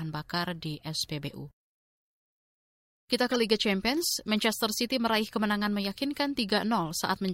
bahan bakar di SPBU. Kita ke Liga Champions, Manchester City meraih kemenangan meyakinkan 3-0 saat